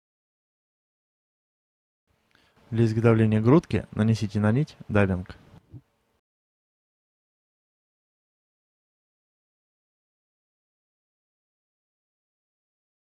Для изготовления грудки нанесите на нить дабинг.